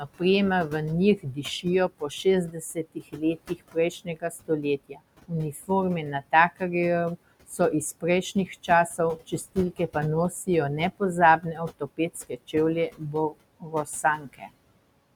oprema v njih dišijo po šestdesetih letih prejšnjega stoletja, uniforme natakarjev so iz prejšnjih časov, čistilke pa nosijo nepozabne ortopedske čevlje borosanke.